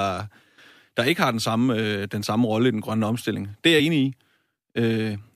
der, der ikke har den samme, øh, den samme rolle i den grønne omstilling. Det er jeg enig i. Øh,